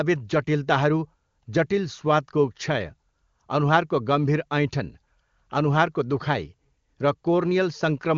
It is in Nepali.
जटिलताहरू जटिल स्वादको क्षय, अनुहारको गम्भीर ऐँठन, अनुहारको दुखाइ र कोर्नियल सङ्क्रमणहरू